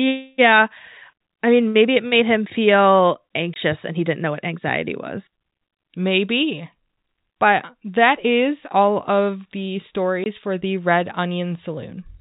yeah. I mean, maybe it made him feel anxious and he didn't know what anxiety was. Maybe. But that is all of the stories for the Red Onion Saloon.